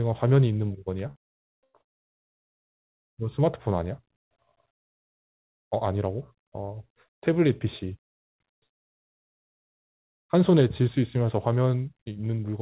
이건 화면이 있는 물건이야? 이거 스마트폰 아니야? 어, 아니라고? 어, 태블릿 PC. 한 손에 쥘 수 있으면서 화면이 있는